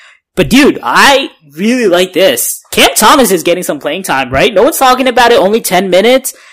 But dude, I really like this. Cam Thomas is getting some playing time, right? No one's talking about it, only 10 minutes.